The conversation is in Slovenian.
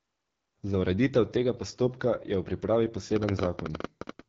Za ureditev tega postopka je v pripravi poseben zakon.